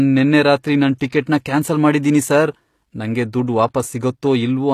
ನೆನ್ನೆ ರಾತ್ರಿ ನನ್ ಟಿಕೆಟ್ನ ಕ್ಯಾನ್ಸಲ್ ಮಾಡಿದೀನಿ ಸರ್. ನಂಗೆ ದುಡ್ಡ್ ವಾಪಸ್ ಸಿಗತ್ತೋ ಇಲ್ವೋ